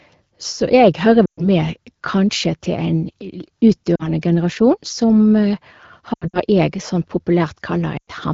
Så jeg hører med kanskje til en utdøende generasjon som har det jeg sånn populært kaller et